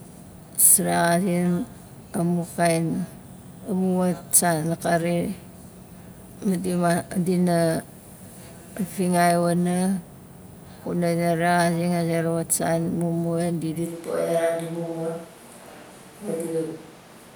s- rexazing amu kain amu wat san akari ma dima dina fingai wana kuna dina rexazing a zera wat san mumua di dit poxin a ran di mumut madi